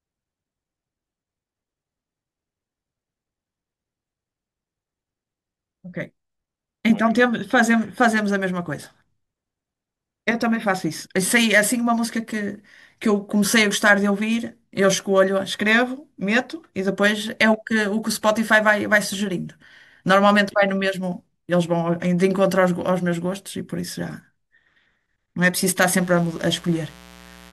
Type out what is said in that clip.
Ok. Então temos, fazemos, fazemos a mesma coisa. Eu também faço isso. Eu sei, assim, uma música que, que eu comecei a gostar de ouvir, eu escolho, escrevo, meto e depois é o que o, que o Spotify vai, vai sugerindo. Normalmente vai no mesmo, eles vão ao- de encontro aos, go- aos meus gostos e por isso já não é preciso estar sempre a, mu- a escolher.